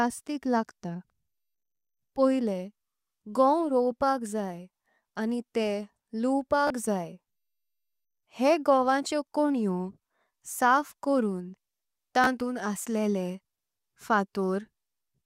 कास्तिक लागत। पहिले गांव रोवपाक जाय आनी ते लवपाक जाय हे गांवाचे। कोणेओ साफ करून तांतून असलेले फाटोर